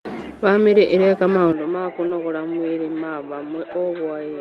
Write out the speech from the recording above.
Bamĩrĩ ĩreka maũndũ ma kũnogora mwĩrĩ ma hamwe o hwainĩ